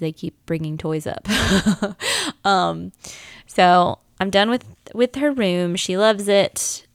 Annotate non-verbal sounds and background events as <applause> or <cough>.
they keep bringing toys up. <laughs> um, so I'm done with with her room. She loves it.